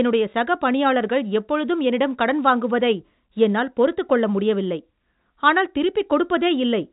என்னுடைய சக பணியாளர்கள் எப்பொழுதும் என்னிடம் கடன் வாங்குவதை என்னால் பொறுத்துக்கொள்ள முடியவில்லை, ஆனால் திருப்பிக் கொடுப்பதேயில்லை.